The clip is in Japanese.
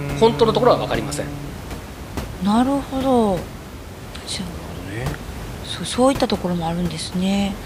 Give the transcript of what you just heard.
本当のところはわかりません。なるほど。じゃあ。なるほどね。そう、そういったところもあるんですね。